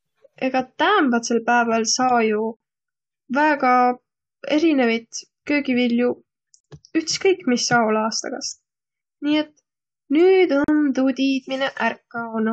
Egaq täämbätsel pääväl saa jo väega erinevit köögivilju ütskõik, mis aol aastagast. Nii et nüüd om tuu tiidmine ärq kaonuq.